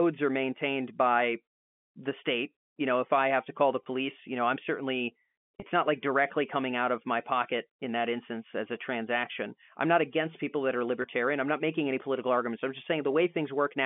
are maintained by the state. You know, if I have to call the police, you know, I'm certainly it's not like directly coming out of my pocket in that instance as a transaction. I'm not against people that are libertarian. I'm not making any political arguments. I'm just saying the way things work